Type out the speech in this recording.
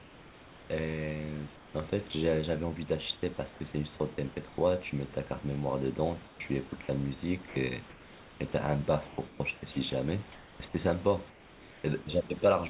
Euh, en fait, j'ai- j'avais envie d'acheter parce que c'est une sorte dmp trois Tu mets ta carte mémoire dedans, tu écoutes la musique et et t'as un baf pour projeter si jamais. Et c'était sympa. Et d- J'avais pas